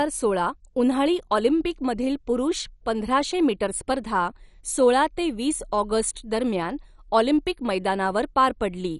सोळा उन्हाळी ऑलिंपिकमधील पुरुष पंधराशे मीटर स्पर्धा सोळा ते वीस ऑगस्ट दरम्यान ऑलिंपिक मैदानावर पार पडली.